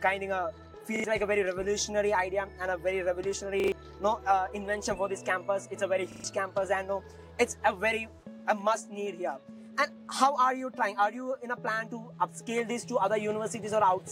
kind of a feels like a very revolutionary idea and a very revolutionary no uh, invention for this campus. It's a very huge campus and no, it's a very a must need here. And how are you trying? Are you in a plan to upscale this to other universities or outside?